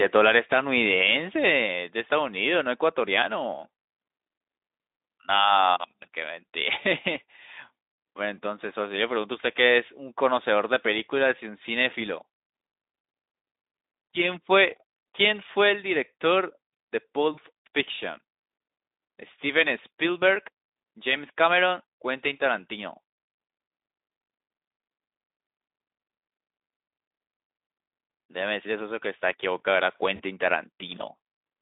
dólar estadounidense, es de Estados Unidos, no ecuatoriano. No, qué mentira. Bueno, entonces, socio, yo le pregunto a usted que es un conocedor de películas y un cinéfilo. ¿Quién fue, quién fue el director de Pulp Fiction? ¿Steven Spielberg, James Cameron, Quentin Tarantino? Déjeme decirle, socio, que está equivocado, era Quentin Tarantino.